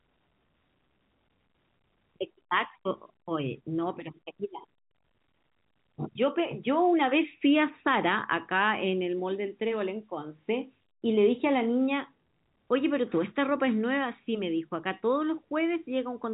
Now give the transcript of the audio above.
Exacto. Oye, no, pero es que mira, yo, pe- yo una vez fui a Sara, acá en el Mall del Trébol en Conce, y le dije a la niña, oye, pero tú, ¿esta ropa es nueva? Sí, me dijo, acá todos los jueves llega un